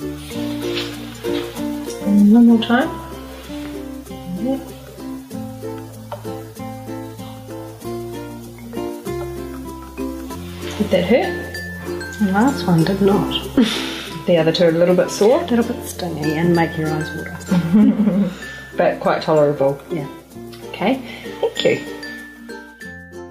And one more time. Did that hurt? The last one did not. the other two are a little bit sore. A little bit stingy and make your eyes water. but quite tolerable. Yeah. Okay, thank you.